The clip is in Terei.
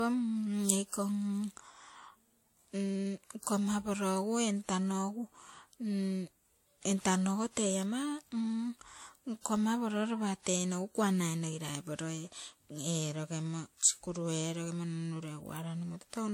iko nkumma poro entano egu, entano tei ama nkomma poro egu lopa tei nogu kuanainogirai poro ee rogemo, sikuru eerogemo nun-nure guara